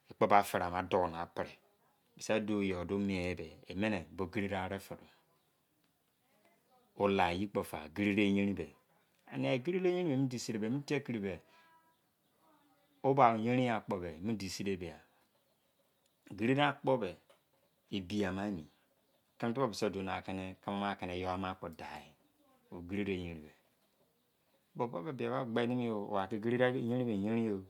Ekpo fere don na pere sei don yo bo me ene, mene bo kiri gbo ari-feide, ok yeni kpafa, gerere yerin, gerere yerin mene di si neba, me tekiri beh, oba, yain akpo edisene beh gerere akpor beh, ebi ama emi tane tubo hana ke yoi dein men, gekere yain beh-me yerin emene tco zuo bari men, tame garere yerin keme